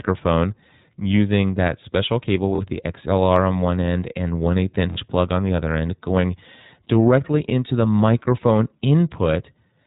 microphone using that special cable with the XLR on one end and 1 8 inch plug on the other end, going directly into the microphone input